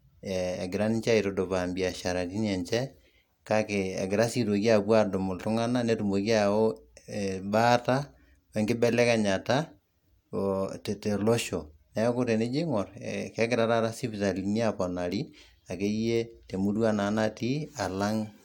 egira ninche aitudupaa biasharani enje kake egira sii aapuo aadumu iltung`nak netumoki aayau embaata o nkibelekenyata oo tolosho, niaku tenijo aing`or kegira taata isipitalini aponari temurua natii alang